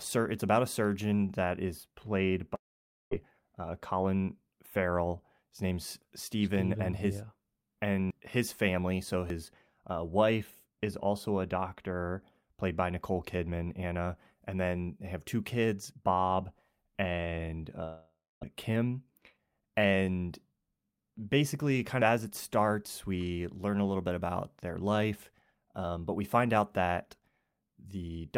sur- it's about a surgeon that is played uh, Colin Farrell. His name's Stephen, Steven, and his yeah. and his family, so his uh, wife is also a doctor played by Nicole Kidman, Anna, and then they have two kids, Bob and Kim. And basically, kind as it starts, we learn a little bit about their life, um, but we find out that the